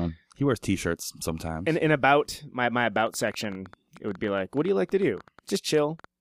He wears T-shirts sometimes. And in about my my about section, it would be like, "What do you like to do? Just chill,